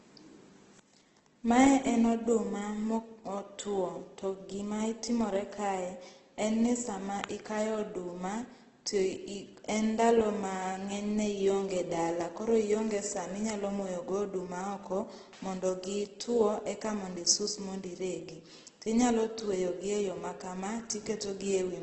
Mae en oduma ma otuo to gima timore kae en ni sama ikayo oduma to en ndalo mang'enyne ionge dala koro ionge sama inyalo moyo godo oduma oko mondo gi tuo eka mondo isus mondo iregi. Inyalo tweyogi eyo makama tiketogi ewi